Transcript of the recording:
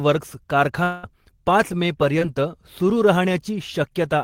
works कारखाना पाच May पर्यंत सुरू राहण्याची शक्यता